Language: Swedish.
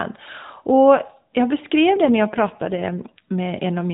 Och jag beskrev det när jag pratade med en av mina